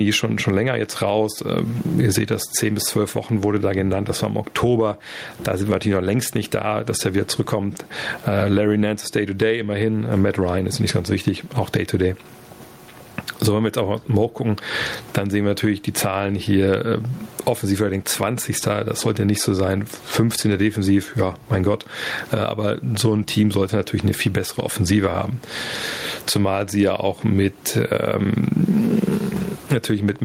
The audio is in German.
schon, schon länger jetzt raus. Äh, ihr seht das, 10 bis 12 Wochen wurde da genannt, das war im Oktober. Da sind wir natürlich noch längst nicht da, dass der wieder zurückkommt. Äh, Larry Nance ist Day-to-Day immerhin. Äh, Matt Ryan ist nicht ganz wichtig, auch Day-to-Day. -Day. So, wenn wir jetzt auch mal hochgucken, dann sehen wir natürlich die Zahlen hier. Offensiv allerdings 20. Das sollte nicht so sein. 15. defensiv, ja, mein Gott. Aber so ein Team sollte natürlich eine viel bessere Offensive haben. Zumal sie ja auch mit, ähm, natürlich mit